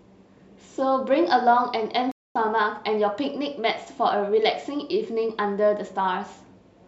so bring along an empty stomach and your picnic mats for a relaxing evening under the stars